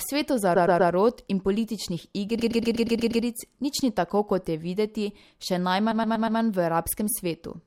svetu zarot in političnih igric nič ni tako kot je videti, še najmanj v arabskem svetu.